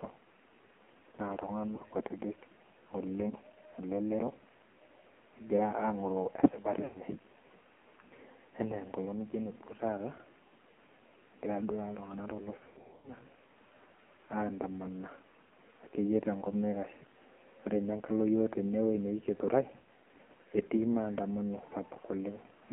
na iltung'anak kutitik oleng elelero, egira ang'oroo esipata Enengolong' nijo eneduo taata, egira duo taata iltung'anak tolosho le Kenya, andamana akeyie tenkop naikash. Ore nye enkalo yiok enewoi neji Githurai, etii maandamano sapuk oleng